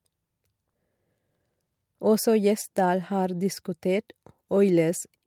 Også Gjesdal har diskutert Oilers